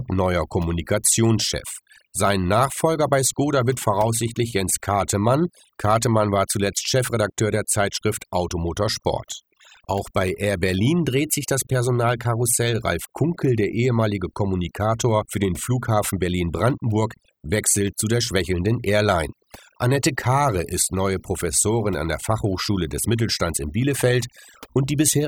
neuer Kommunikationschef. Sein Nachfolger bei Skoda wird voraussichtlich Jens Kartemann. Kartemann war zuletzt Chefredakteur der Zeitschrift Automotorsport. Auch bei Air Berlin dreht sich das Personalkarussell. Ralf Kunkel, der ehemalige Kommunikator für den Flughafen Berlin-Brandenburg, wechselt zu der schwächelnden Airline. Annette Kare ist neue Professorin an der Fachhochschule des Mittelstands in Bielefeld und die bisherige